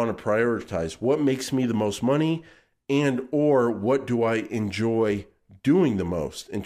to prioritize? What makes me the most money and or what do I enjoy doing the most in